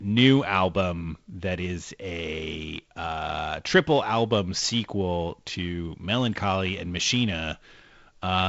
new album that is a uh, triple album sequel to Mellon Collie and Machina.